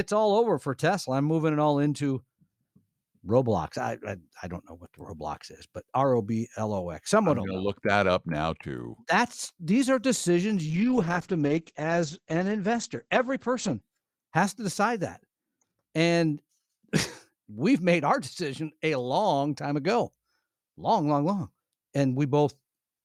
it's all over for Tesla. I'm moving it all into Roblox. I I, I don't know what the Roblox is, but R O B L O X. Someone will look that up now too. That's these are decisions you have to make as an investor. Every person has to decide that, and we've made our decision a long time ago, long, long, long, and we both